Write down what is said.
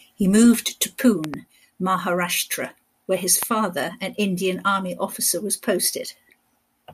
He moved to Pune, Maharashtra where his father, an Indian Army officer was posted.